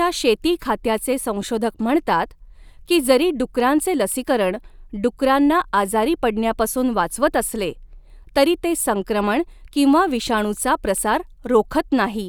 शेती खात्याचे संशोधक म्हणतात की जरी डुकरांचे लसीकरण डुकरांना आजारी पडण्यापासून वाचवत असले, तरी ते संक्रमण किंवा विषाणूचा प्रसार रोखत नाही.